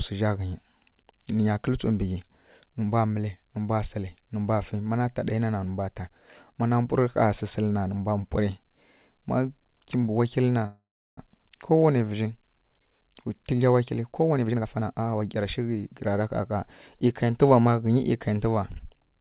swu zha ghǝnyi, nǝ nya kǝ́lǝ́ tsǝw mbǝ ghyi nǝ mbwa mǝlǝ, nǝ mbwa sǝlǝ nǝ mbwa fǝ mana ta ɗai nǝ na nǝ mbwa ta, mana mpurǝ ƙha sǝsilǝ na nǝ mbwa mpurǝ. Má kimbǝ wahilǝ na kowanai vǝzhi nǝ ˈyi tǝdlya wahilǝ nǝ gha fa na a wa gyyara shi ghǝi rara ƙha-ƙha, ˈyi kaintuva má ghǝnyi ˈyi kaintuva